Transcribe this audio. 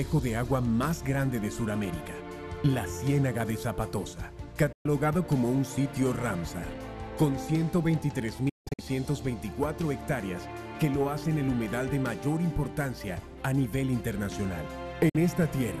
de agua más grande de Sudamérica, la Ciénaga de Zapatosa, catalogado como un sitio Ramsar, con 123.624 hectáreas que lo hacen el humedal de mayor importancia a nivel internacional. En esta tierra